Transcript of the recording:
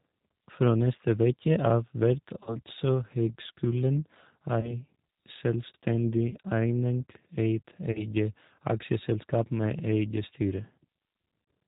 Frå neste veke av vert altså høgskulen sjølvstendig eining, eit eige aksjeselskap med eige styre.